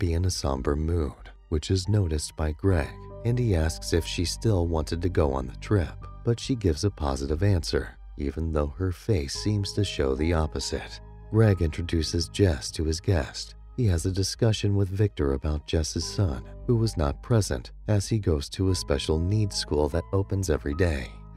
be in a somber mood, which is noticed by Greg, and he asks if she still wanted to go on the trip, but she gives a positive answer, even though her face seems to show the opposite. Greg introduces Jess to his guest. He has a discussion with Victor about Jess's son, who was not present, as he goes to a special needs school that opens every day.